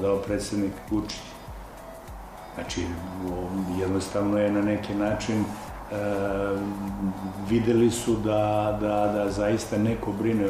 odao predsednik Vučić Znači, jednostavno je na neki način e, videli su da, da, da zaista neko brine o